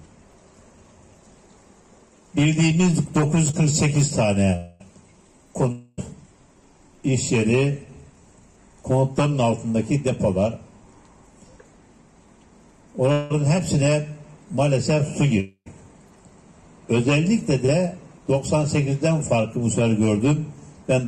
Bildiğimiz 948 tane konut, iş yeri, konutların altındaki depolar, oraların hepsine maalesef su girdi. Özellikle de 98'den farkı bu sefer gördüm. Ben